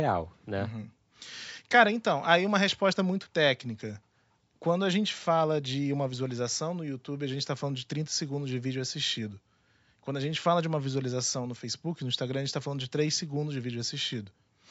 real, né? Uhum. Cara, então, aí uma resposta muito técnica. Quando a gente fala de uma visualização no YouTube, a gente está falando de 30 segundos de vídeo assistido. Quando a gente fala de uma visualização no Facebook, no Instagram, a gente está falando de 3 segundos de vídeo assistido.